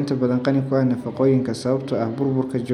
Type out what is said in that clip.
inta badan qani ku ah nafaqooyinka sababtoo ah burburka